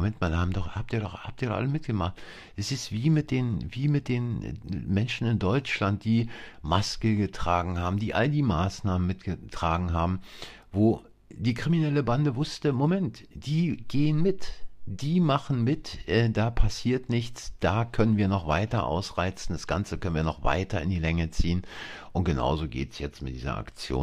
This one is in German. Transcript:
Moment mal, haben doch, habt ihr doch, habt ihr doch alle mitgemacht. Es ist wie mit den, wie mit den äh, Menschen in Deutschland, die Maske getragen haben, die all die Maßnahmen mitgetragen haben, wo die kriminelle Bande wusste, Moment, die gehen mit. Die machen mit, äh, da passiert nichts, da können wir noch weiter ausreizen, das Ganze können wir noch weiter in die Länge ziehen. Und genauso geht es jetzt mit dieser Aktion